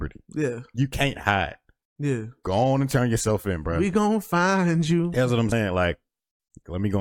Yeah. You can't hide. Yeah. Go on and turn yourself in, bro. We gonna find you. That's what I'm saying. Like, let me go